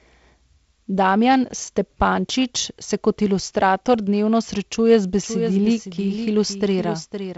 Damijan Stepančič se kot ilustrator dnevno srečuje z besedili, ki jih ilustrira.